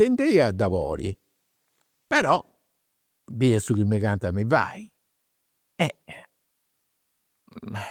intendia dolori, però biia su chi megant a mi fai.